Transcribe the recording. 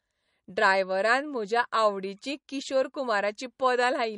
ड्रायव्हरान म्हज्या आवडीचीं किशोर कुमाराचीं पदां